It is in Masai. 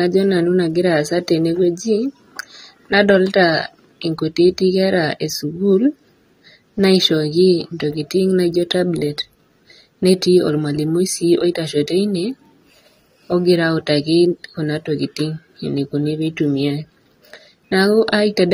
najo nanu egira aasa tene wueji, nadolita inkutiiti kera e sukuul, naishooki intokitin naijo tablets, netii olmwalimui sii oitasho teine, ogira autaki kuna tokitin eneikuni pee eitumiyai, neaku aitadamu